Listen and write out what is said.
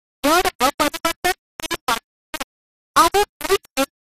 જડ અપરિવર્તન શીલ પાઠ્યક્રમ આવો કોઈજ હેતુ